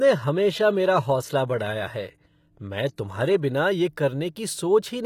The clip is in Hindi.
हमेशा मेरा हौंसला बढ़ाया है! मैं तुम्हारे बिना ये करने की सोच ही